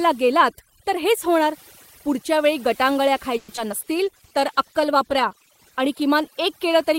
गेलात तर हेच होणार. पुढच्या वेळी गटांगळ्या खायच्या नसतील तर अक्कल वापरा आणि किमान एक केळं तरी